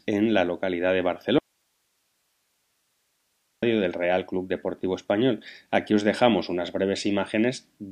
en la localidad de Barcelona, estadio del Real Club Deportivo Español. Aquí os dejamos unas breves imágenes